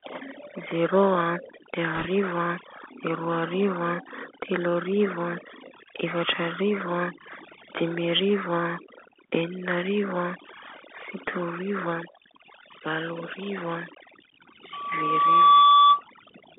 Zerô an, arivo an, roarivo an, teloarivo an, efatrarivo an, dimiarivo an, eninarivo an, fitoarivo an, valoarivo, siviarivo.